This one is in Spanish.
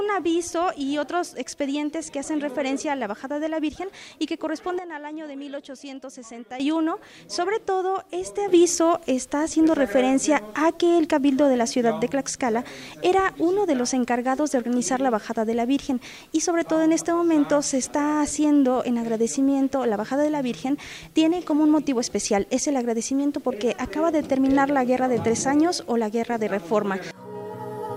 aviso y otros expedientes que hacen referencia a la bajada de la Virgen y que corresponden al año de 1861. Sobre todo, este aviso está haciendo referencia a que el Cabildo de la ciudad de Tlaxcala era uno de los encargados de organizar la bajada de la Virgen y sobre todo en este momento se está haciendo en agradecimiento la bajada de la Virgen tiene como un motivo especial, es el agradecimiento porque acaba de terminar la Guerra de Tres Años o la Guerra de Reforma.